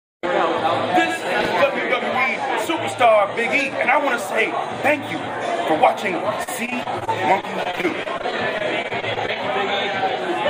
This is WWE superstar Big E, and I want to say thank you for watching See Monkey Do.